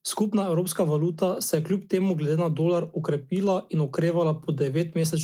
Skupna evropska valuta se je kljub temu glede na dolar okrepila in okrevala po devetmesečnem